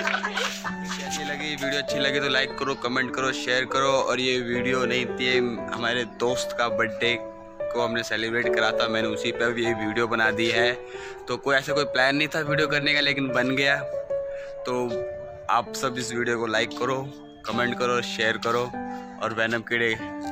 लगी वीडियो अच्छी लगी तो लाइक करो कमेंट करो शेयर करो और ये वीडियो नहीं थी हमारे दोस्त का बर्थडे को हमने सेलिब्रेट करा था मैंने उसी पर भी ये वीडियो बना दी है तो कोई ऐसा कोई प्लान नहीं था वीडियो करने का लेकिन बन गया तो आप सब इस वीडियो को लाइक करो कमेंट करो शेयर करो और वैनम कीड़े